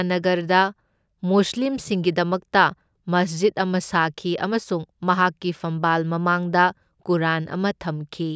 ꯕꯤꯖꯌꯥꯅꯒꯔꯗ ꯃꯨꯁꯂꯤꯝꯁꯤꯡꯒꯤꯗꯃꯛꯇ ꯃꯁꯖꯤꯠ ꯑꯃ ꯁꯥꯈꯤ ꯑꯃꯁꯨꯡ ꯃꯍꯥꯛꯀꯤ ꯐꯝꯕꯥꯜ ꯃꯃꯥꯡꯗ ꯀꯨꯔꯥꯟ ꯑꯃ ꯊꯝꯈꯤ꯫